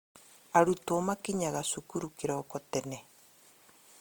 Arutwo makinyaga cukuru kĩroko tena